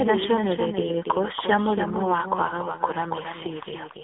ndariri na cionereria irĩkũ cia mũrimũ wa kwaga gũkũra kwa meciria